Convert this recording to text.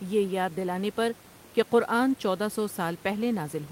یہ یاد دلانے پرکہ کہ قرآن چودہ سو سال پہلے نازل